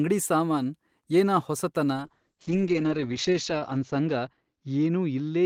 ಅಂಗ್ಡಿ ಸಾಮಾನ್ ಏನಾ ಹೊಸಾತನಾ ಹಿಂಗ್ ಏನರೆ ವಿಶೇಷ ಅನ್ಸಹಂಗ ಏನೂ ಇಲ್ಲೇಇಲ್ಲಾ.